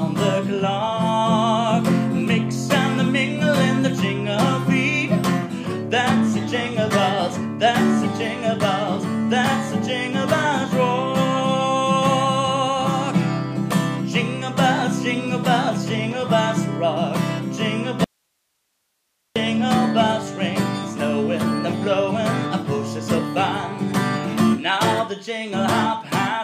the clock, mix and the mingle in the jingle beat. That's the jingle bells, that's the jingle bells, that's the jingle bells rock. Jingle bells, jingle bells, jingle bells rock, jingle the jingle hop has